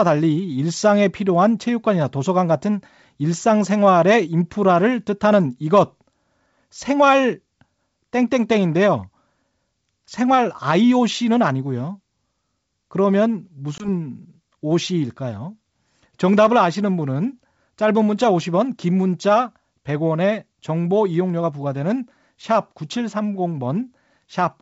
달리 일상에 필요한 체육관이나 도서관 같은 일상생활의 인프라를 뜻하는 이것 생활 땡땡땡인데요. 생활 IOC는 아니고요. 그러면 무슨 OC일까요? 정답을 아시는 분은 짧은 문자 50원, 긴 문자 100원의 정보 이용료가 부과되는 샵 9730번, 샵